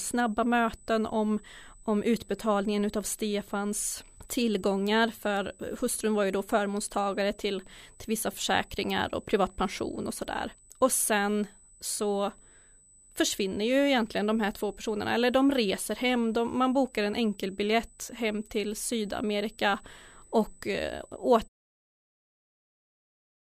snabba möten om, om utbetalningen av Stefans tillgångar för hustrun var ju då förmånstagare till, till vissa försäkringar och privat pension och sådär. Och sen så försvinner ju egentligen de här två personerna eller de reser hem, de, man bokar en enkelbiljett hem till Sydamerika och eh, återvänder aldrig till Sverige